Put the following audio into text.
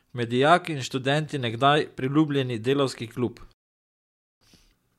Med dijaki in študenti nekdaj priljubljeni Delavski klub.